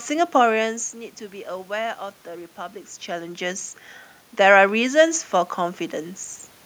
Singaporeans need to be aware of the Republic's challenges there are reasons for confidence